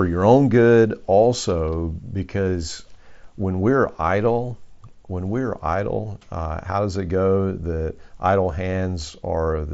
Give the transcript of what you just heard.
your own good also because when we're idle, when we're idle, uh, how does it go? The idle hands are the